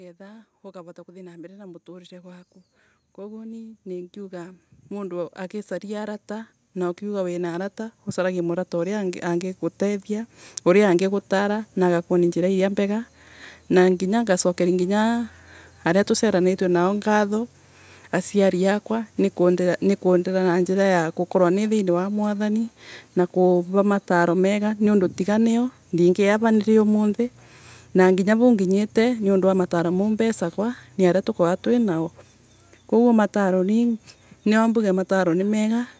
nigetha ukavota nambere na waku. Koguo nie ningiuga mundu agicaria arata ningiuga wina arata, ucaragie murata uria angibutethia, ana angigutara na njira iria mbega, nginya ngacokeria nginya aria tuciaraniritwe nao ngatho, aciaria kwa, nikwendera, niundera na njira ni thiini wa mwathoni na kuumva mataaromega nundu tiganio ndi ngi avariri umuthi na nginya vau nginyite, nondu wa mataano mau mavesaga na aria tukoragwa twinao. Koguo matano ni na mbuge mataro ni mega